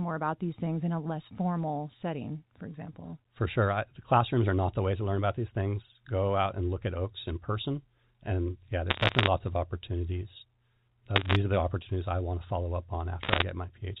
more about these things in a less formal setting, for example. For sure, I, the classrooms are not the way to learn about these things. Go out and look at Oaks in person and yeah, there's definitely lots of opportunities. These are the opportunities I want to follow up on after I get my PhD.